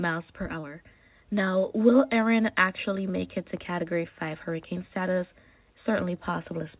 miles per hour. Now, will Erin actually make it to Category 5 hurricane status? Certainly possible,